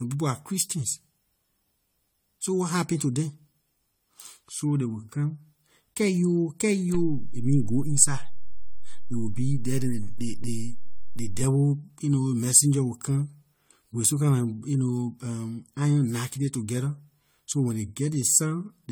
some people are christians so what happens to them so they will come keiyeyo keiyeyo aay mean go inside they will be there than ley devil messenger will come with some kinda you know iron knacking it together so when they geh ley sound